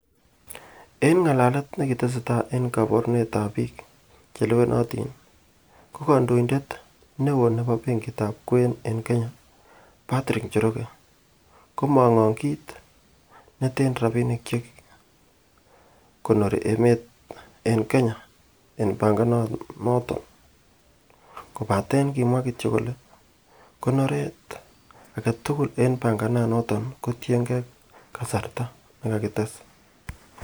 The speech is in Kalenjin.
En ngalalet nekitestai en kobureitab bik che lewenotin, ko kondoindet neo nebo benkitab kwen en kenya Patrick Njoroge, komong'ong kit neten rabinik che konori emetab en Kenya en pangananoton, kobaten kimwa kityok kole konoret agetugul en pangananoton kotienge kasartab nekakites.